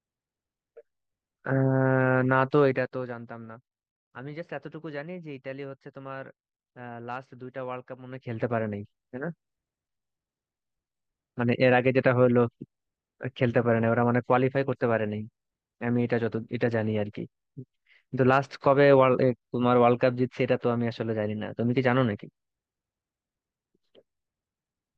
আহ, না তো এটা তো জানতাম না আমি জাস্ট এতটুকু জানি যে ইতালি হচ্ছে তোমার লাস্ট দুইটা ওয়ার্ল্ড কাপ মনে হয় খেলতে পারে নাই তাই না মানে এর আগে যেটা হলো খেলতে পারে নাই ওরা মানে কোয়ালিফাই করতে পারে নাই আমি এটা যত এটা জানি আর কি কিন্তু লাস্ট কবে ওয়ার্ল্ড তোমার ওয়ার্ল্ড কাপ জিতছে এটা তো আমি আসলে জানি না তুমি কি জানো নাকি